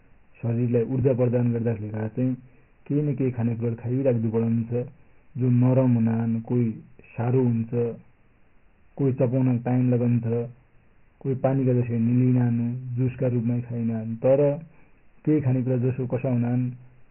शरीरलाई उर्जा प्रदान गर्दाकी लेखा चाहि केइ न केइ खान्याकुरा खाई राख्दु पडुन्छ । जो नरम हुनान, कोइ सारो हुन्छ, कोइ चपुनाकी टाइम लागुन्छ, कोइ पानीका जसरी निलिनान्, जुुुुुसका रुपमा खाइनान, तर के खान्याकुरा जसा कसा हुनान